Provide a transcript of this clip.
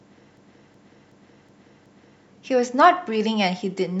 he was not breathing and he did